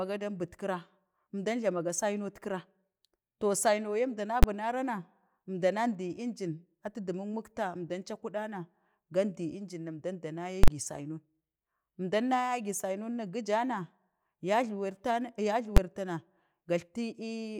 ga dambuk kira əmda jlama ga sainatkira, to saina ye əmda na nunaran əmda nan di enjin atu ɗa makmakta əmdan cakuda na hgam di enji əmdan da naye gi sainon, əmdan ya ye go sainu na gi ya na, ya jluwaita na galtti ee,